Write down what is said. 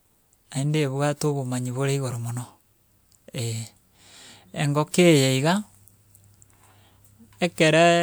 naende ebwate obomanyi bore igoro mono, eh. Engoko eye iga, ekereeee